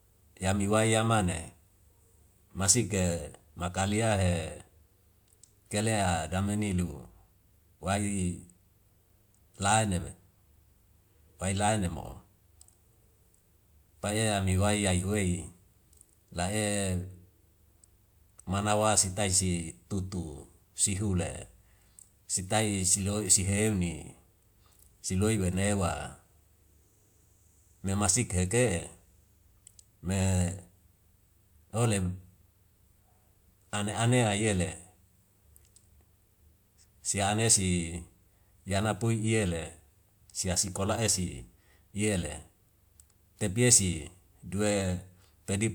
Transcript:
yami wayama ne masik maka lia he ka lea dame nilu wai lane me, wai lane mo paye mi wai yaihu wei la el manawa sitai si tutu si hule sitai si loi si heuni wenewa nemasik kehe ke'e me olem ane anea yele si anesi yana pui i'yele si asikola esi yele tepi esi du pedi